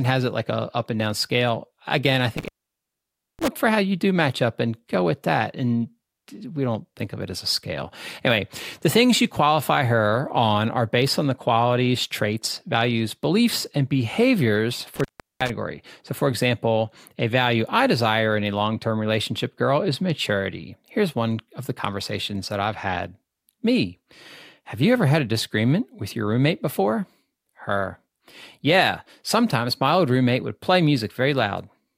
has it like a up and down scale. Again, I think look for how you do match up and go with that. And we don't think of it as a scale. Anyway, the things you qualify her on are based on the qualities, traits, values, beliefs, and behaviors for category. So, for example, a value I desire in a long term relationship girl is maturity. Here's one of the conversations that I've had. Me. Have you ever had a disagreement with your roommate before? Her. Yeah, sometimes my old roommate would play music very loud.